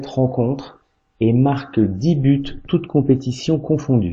rencontres et marque dix buts toutes compétitions confondues.